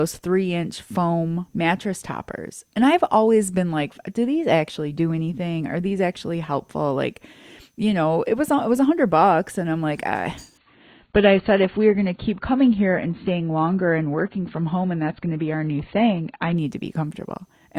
those three inch foam mattress toppers. And I've always been like, do these actually do anything? Are these actually helpful? Like, you know, it was it was a hundred bucks, and I'm like, I. Ah, but I said, if we are going to keep coming here and staying longer and working from home and that's going to be our new thing, I need to be comfortable.